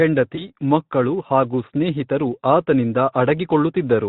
ಹೆಂಡತಿ, ಮಕ್ಕಳು ಹಾಗೂ ಸ್ನೇಹಿತರು ಆತನಿಂದ ಅಡಗಿಕೊಳ್ಳುತ್ತಿದ್ದರು.